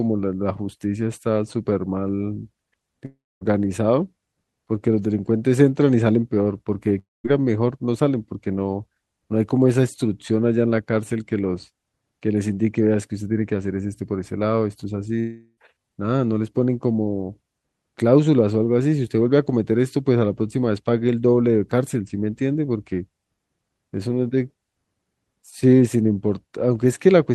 como la, la justicia está súper mal, organizado porque los delincuentes entran y salen peor, porque de salgan mejor no salen, porque no, no hay como esa instrucción allá en la cárcel que los, que les indique, veas que usted tiene que hacer es este por ese lado, esto es así, nada, no les ponen como cláusulas o algo así, si usted vuelve a cometer esto, pues a la próxima vez pague el doble de cárcel, ¿sí me entiende? Porque eso no es de, sí, sin importar, aunque es que la